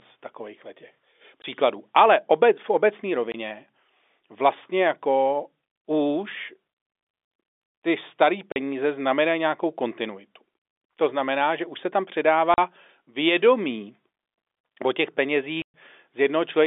takových letěch příkladů. Ale obec, v obecné rovině vlastně jako už ty staré peníze znamenají nějakou kontinuitu. To znamená, že už se tam předává vědomí o těch penězích z jednoho člověka